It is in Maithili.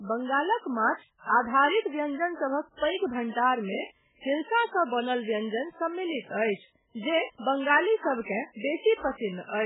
बंगालक माछ आधारित व्यञ्जनसभक पैघ भण्डारमे हिल्सासँ बनल व्यञ्जन सम्मिलित अछि, जे बंगालीसबकेँ बेसी पसिन्न